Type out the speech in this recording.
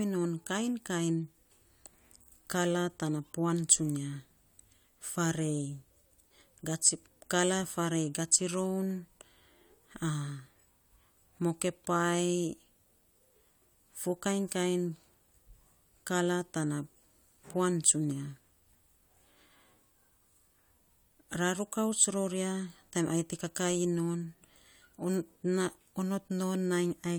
kaminon kainy kainy kala tana puan tsunia. Ra rukauts ror a taim ai te kakaii non. na onot non nainy ai